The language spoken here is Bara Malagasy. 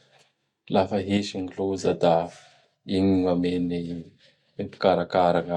lafa hisy gn loza da igny ameny mpikarakara